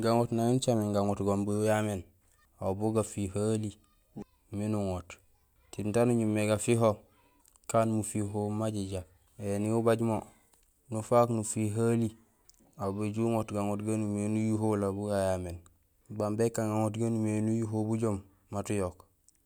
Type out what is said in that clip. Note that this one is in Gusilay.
Gaŋoot nang ucaméén gaŋoot go imbi uyuméén aw bu gafihohali miin uŋoot tiin taan uñumé gafiho kaan mufihohum majajak éni ubaj mo nufaak nufihohali aw béju uŋoot gaŋoot gaan imimé éni uyuhohul aw bu gayaméén baan békaan gaŋoot gaan imiré éni uyuhohul bujoom mat uyook.